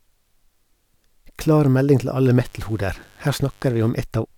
Klar melding til alle metalhoder; her snakker vi om ett av